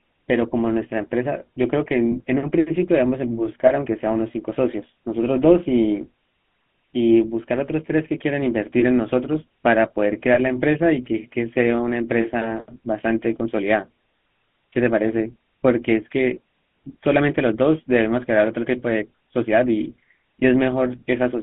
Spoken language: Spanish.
Pero como nuestra empresa, yo creo que en, en un principio debemos en buscar, aunque sea unos cinco socios, nosotros dos y, y buscar otros tres que quieran invertir en nosotros para poder crear la empresa y que, que sea una empresa bastante consolidada. ¿Qué te parece? Porque es que solamente los dos debemos crear otro tipo de sociedad y, y es mejor esa